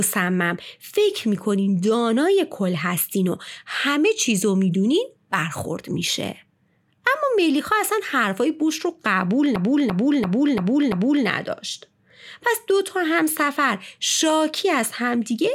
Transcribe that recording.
مصمم فکر میکنین دانای کل هستین و همه چیزو میدونین برخورد میشه اما ملیخا اصلا حرفای بوش رو قبول نداشت پس دو تا هم سفر شاکی از همدیگه